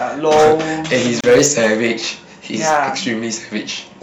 and he's very savage he is extremely savage